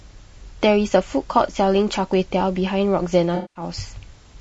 there is a food court selling Char Kway Teow behind Roxanna's house